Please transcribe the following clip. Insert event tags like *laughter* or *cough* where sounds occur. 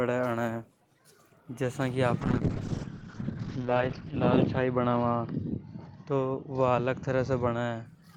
जसा की आपन *noise* लाल चाय बनावा तो वा अलग तरह से बने